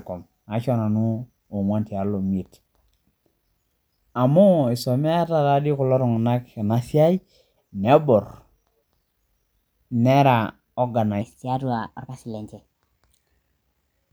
aisho nanu onguan tiatua imiet amu tenemeeta kulo tunganak nebore nera Orkarsi lenye